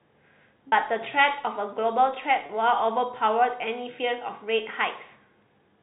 but the threat of a global trade war overpowered any fears of rate hikes